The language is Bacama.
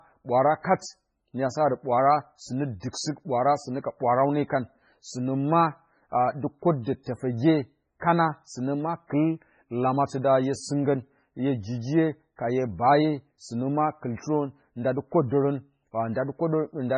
ɓwaare kat myasa dɨ ɓwaara sɨnə dik sik ɓwaara sɨnə ka ɓwaraane kan sɨnə ma a dɨ kəddə tefəgye kana sɨnə maka lamatɨda hye singən hye jijiye kaye baaye sɨnə ma kɨl terən nda dɨ kəddərən a ndaɗɨ kədə ndada